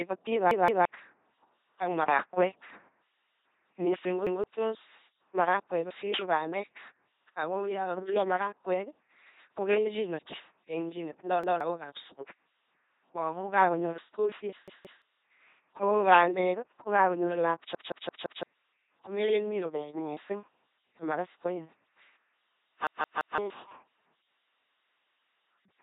kepati pandek ak marakwek, mising ko rurtos makakwek ko siir pandek, ako ya karuryo marakwek ko kelchin ochei eng' chii netindoi lakok ap sukul, ng'amu kakonyor skul fiis, ko pandek kokokakonyor laak che ame, komeleen mi rupee mising, kimakaskoi ini, akooo.